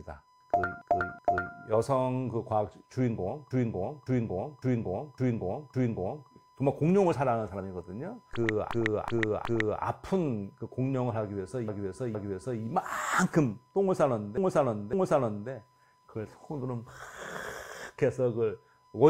그 여성 그 과학 주인공 정말 공룡을 사랑하는 사람이거든요. 그 아픈 그 공룡을 하기 위해서 이만큼 똥을 싸는데 그걸 손으로 막 해서 그